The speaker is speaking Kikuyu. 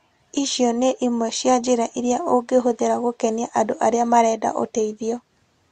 Icio nĩ imwe cia njĩra iria ũngĩhũthĩra gũkenia andũ arĩa marenda ũteithio.